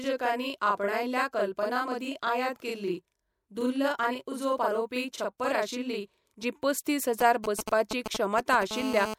आयोजकांनी आपणायल्ल्या कल्पनां मदीं आयात केल्ली, धुल्ल आनी उजो पालोवपी छप्पर आशिल्ली जी पस्तीस हजार बसपाची क्षमता आशिल्ल्या